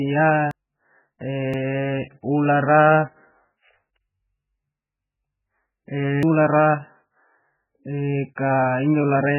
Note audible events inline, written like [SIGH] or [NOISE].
[HESITATION] ulara [HESITATION] ulara [HESITATION] ka injo ulara iya